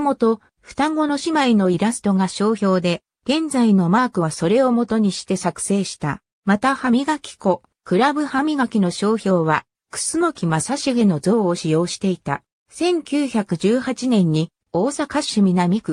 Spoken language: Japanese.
もと、双子の姉妹のイラストが商標で、現在のマークはそれを元にして作成した。また歯磨き粉、クラブ歯磨きの商標は、楠木正成の像を使用していた。1918年に大阪市南区